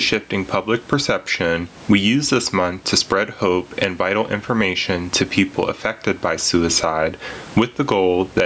shifting public perception, we use this month to spread hope and vital information to people affected by suicide with the goal that